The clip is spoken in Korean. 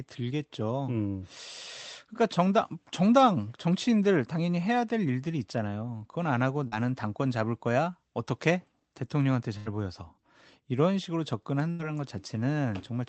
들겠죠. 음. 그러니까 정당 정당 정치인들 당연히 해야 될 일들이 있잖아요. 그건 안 하고 나는 당권 잡을 거야. 어떻게? 대통령한테 잘 보여서. 이런 식으로 접근한다는 것 자체는 정말